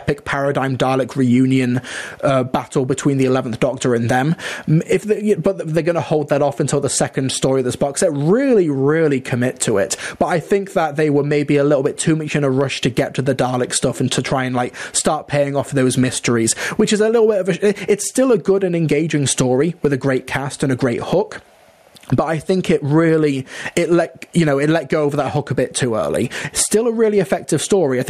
epic paradigm Dalek like reunion uh, battle between the 11th doctor and them if they, but they're going to hold that off until the second story of this box set really really commit to it but i think that they were maybe a little bit too much in a rush to get to the dalek stuff and to try and like start paying off those mysteries which is a little bit of a it's still a good and engaging story with a great cast and a great hook but I think it really it let you know it let go over that hook a bit too early. Still a really effective story. I